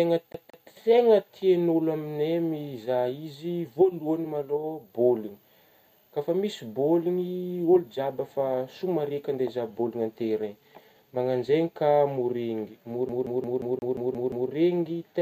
tegna tiagny olo amignay mizaha izy ,voalohagny ma lo baoligny ka fa misy baoligny olo jiaby efa soa ma re ka hande hijery baoligna amin'gna terrain managno zegny ka moringy, moringy